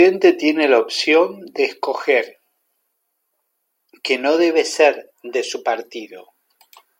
tiene la opción de escoger, que no debe ser de su partido.